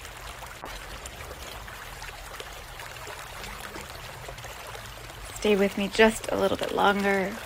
Stay with me just a little bit longer,